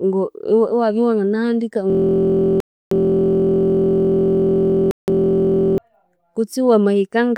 ng'o iwabya iwanganahandika kutse wamahika